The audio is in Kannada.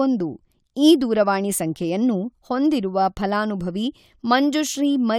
ಒಂದು ಈ ದೂರವಾಣಿ ಸಂಖ್ಯೆಯನ್ನು ಹೊಂದಿರುವ ಫಲಾನುಭವಿ ಮಂಜುಶ್ರೀ